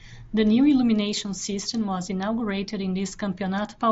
The new illumination system was inaugurated in this Campeonato